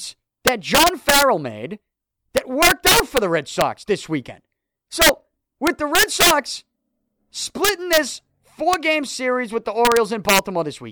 that John Farrell made that worked out for the Red Sox this weekend. So with the Red Sox splitting this four game series with the Orioles in Baltimore this